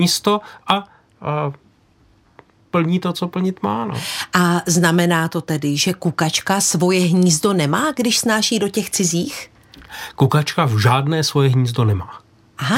místo a, a plní to, co plnit má. No. A znamená to tedy, že kukačka svoje hnízdo nemá, když snáší do těch cizích? Kukačka v žádné svoje hnízdo nemá. Aha.